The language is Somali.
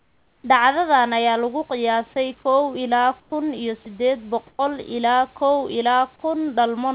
Dhacdadan ayaa lagu qiyaasay kow ila kuun iyo sided boqol ilaa kow ila kun dhalmo